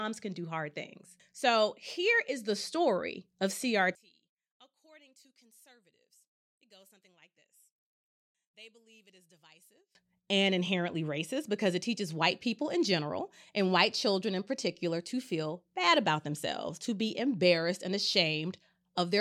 moms can do hard things. So here is the story of CRT according to conservatives. It goes something like this They believe it is divisive and inherently racist because it teaches white people in general and white children in particular to feel bad about themselves, to be embarrassed and ashamed of their